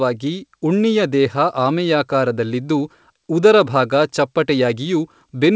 ಉಣ್ಣಿಯ ದೇಹ ಆಮೆಯಾಕಾರದಲ್ಲಿದ್ದು ಉದರಭಾಗ ಚಪ್ಪಟೆ ಯಾಗಿಯೂ